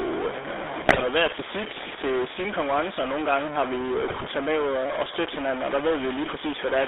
jo øh, været hver til sit, til sine konkurrencer, og nogle gange har vi øh, kunne tage med ud og, og støtte hinanden, og der ved vi jo lige præcis, hvad der er,